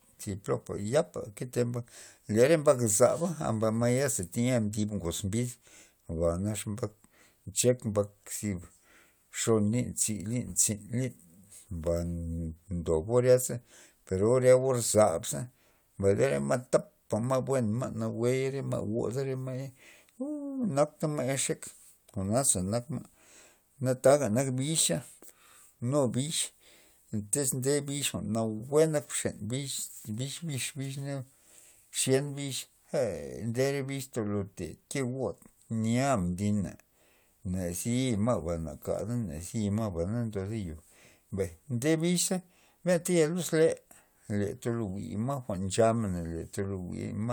zi plopa ya pa nkete mbak, mbay re mbak zaba ma'yaza teyia dib ngoz mbid ba nax mbak nchek mbak zi xon lin tzi lin tzi'n lin ba ndob or yaza per or ya or zab za mbay le re ma' tapa buen ma' nawue re ma'ya god ya uuu nakta ma' ya xek jwa'naza nak ma' na taga nak bix za nu bix tyz nde bix nawue nak bxen bix bix- bix- bixna xyen bix eer ndere bix tolo ke god mdin nya mdina, na zi ma'ba ngada nazi ma' na ndoda yo mbay nde bix za benta ya luz le le tolo jwi' re jwa'n nchamena tolo jwi' ma